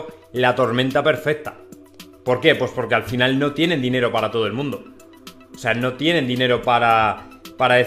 la tormenta perfecta. ¿Por qué? Pues porque al final no tienen dinero para todo el mundo. O sea, no tienen dinero para, para